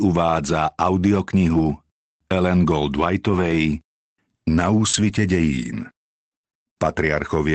uvádza audioknihu Ellen Gold Whiteovej Na úsvite dejín. Patriarchovia